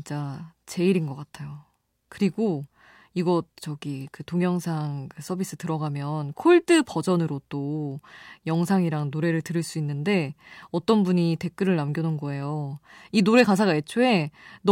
진짜 제일인 것 같아요. 그리고 이거 저기 그 동영상 그 서비스 들어가면 콜드 버전으로 또 영상이랑 노래를 들을 수 있는데 어떤 분이 댓글을 남겨놓은 거예요. 이 노래 가사가 애초에